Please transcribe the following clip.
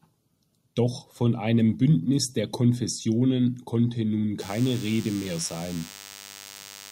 Doch von einem Bündnis der Konfessionen konnte nun keine Rede mehr sein.